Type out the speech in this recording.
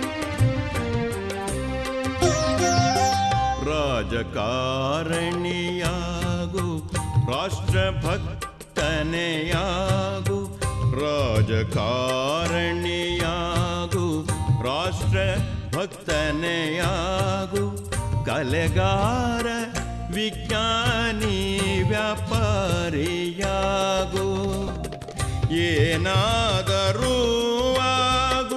ರಾಜಕಾರಣಿಯಾಗು ರಾಷ್ಟ್ರಭಕ್ತನೆಯಾಗು ರಾಜಕಾರಣಿಯಾಗು ರಾಷ್ಟ್ರಭಕ್ತನೆಯಾಗು ಕಲೆಗಾರ ವಿಜ್ಞಾನಿ ವ್ಯಾಪಾರಿಯಾಗು ಏನಾದರೂ